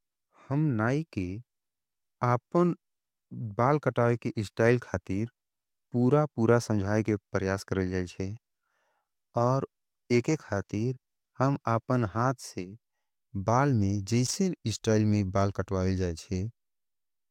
हम नाई के आपन बाल कटवाय के इस्टायल खातीर पूरा पूरा संझाय के परियास कर ले जाएँचे। और एक एक खातीर हम आपन हाथ से बाल में, जीसे इस्टायल में बाल कटवाय ले जाएँचे।